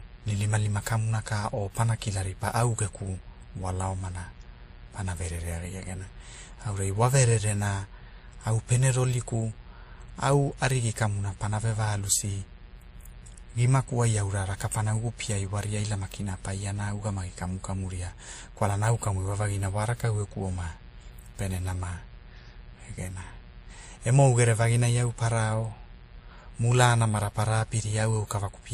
nilimalima kamuna ka o pana kila ripa au geku, wala omana, pana verere agia gena, geurai wa vererena au pene roliku, au arigi kamuna pana ve ra lusi, giamaku ai aura raka pana ugu piai iwa ria ila makina pai ana ugamagi kamu kamu ria, kwalana au kamu iwavagina wa rakau eku oma pene nama, gena, e mou gerevaginai au para ao, mulaa namara para apiria au aukavaku pie